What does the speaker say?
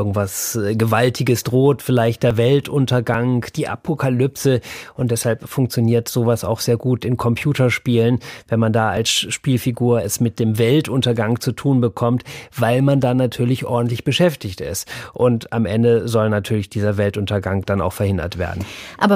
irgendwas äh, Gewaltiges droht, vielleicht der Weltuntergang, die Apokalypse. Und deshalb funktioniert sowas auch sehr gut in Computerspielen, wenn man da als Spielfigur es mit dem Weltuntergang zu tun bekommt, weil man da natürlich ordentlich beschäftigt ist. Und am Ende soll natürlich dieser Weltuntergang dann auch verhindert werden. Aber